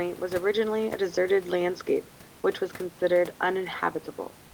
was originally a deserted landscape, which was considered uninhabitable.